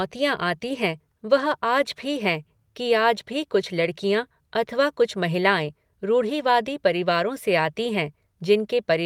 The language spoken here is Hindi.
चुनौतियाँ आती हैं वह आज भी हैं की आज भी कुछ लड़कियाँ अथवा कुछ महिलाएं रूढ़िवादी परिवारों से आती हैं जिनके